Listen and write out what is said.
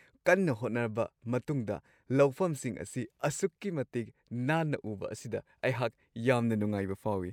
ꯀꯟꯅ ꯍꯣꯠꯅꯔꯕ ꯃꯇꯨꯡꯗ ꯂꯧꯐꯝꯁꯤꯡ ꯑꯁꯤ ꯑꯁꯨꯛꯀꯤ ꯃꯇꯤꯛ ꯅꯥꯟꯅ ꯎꯕ ꯑꯁꯤꯗ ꯑꯩꯍꯥꯛ ꯌꯥꯝꯅ ꯅꯨꯡꯉꯥꯏꯕ ꯐꯥꯎꯋꯤ ꯫